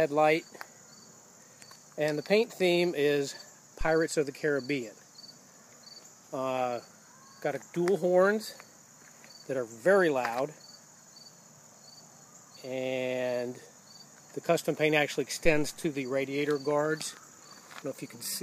headlight, and the paint theme is Pirates of the Caribbean. Uh, got a dual horns that are very loud and the custom paint actually extends to the radiator guards. I don't know if you can see